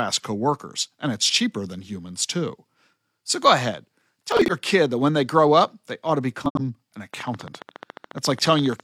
coworkers, and it's cheaper than humans too. So go ahead, tell your kid that when they grow up, they ought to become an accountant. That's like telling your